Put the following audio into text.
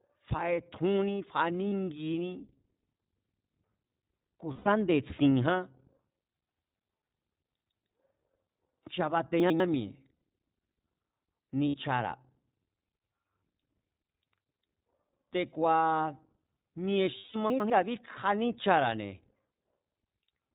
faetjúnní fanínginí ku̱ sá nde̱tsi̱jánchabateñá mi̱e̱, nichara̱, te̱kua̱ mi̱e̱ majínra- bíkja níchara̱ne̱